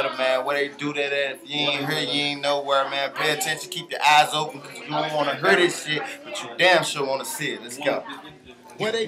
man. Where they do that at? If you ain't here, you ain't nowhere, man. Pay attention, keep your eyes open, cause you don't wanna hear this shit, but you damn sure wanna see it. Let's go. Where they